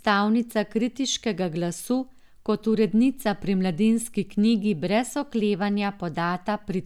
predstavnica kritiškega glasu kot urednica pri Mladinski knjigi brez oklevanja podata